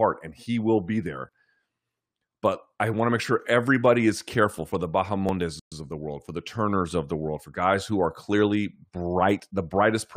part, and he will be there. But I want to make sure everybody is careful for the Bahamondes of the world, for the Turners of the world, for guys who are clearly bright, the brightest